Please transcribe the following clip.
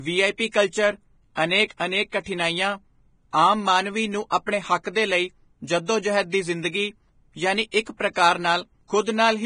VIP culture, ਅਨੇਕ ਅਨੇਕ ਕਠਿਨਾਈਆਂ, ਆਮ ਮਾਨਵੀ ਨੂੰ ਆਪਣੇ ਹੱਕ ਦੇ ਲਈ ਜੱਦੋਜਹਿਦ ਦੀ ਜ਼ਿੰਦਗੀ, ਯਾਨੀ ਇੱਕ ਪ੍ਰਕਾਰ ਨਾਲ ਖੁਦ ਨਾਲ ਹੀ